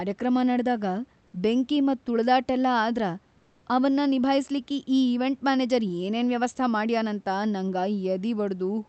ಕಾರ್ಯಕ್ರಮ ನಡದಾಗ ಬೆಂಕಿ ಮತ್ತ್‌ ತುಳದಾಟೆಲ್ಲಾ ಆದ್ರ ಅವನ್ನ ನಿಭಾಸ್ಲಿಕ್ಕಿ ಈ ಈವೆಂಟ್‌ ಮ್ಯಾನೆಜರ್‌ ಏನೇನ್‌ ವ್ಯವಸ್ಥಾ ಮಾಡ್ಯಾನಂತ ನಂಗ ಯದಿವಡದು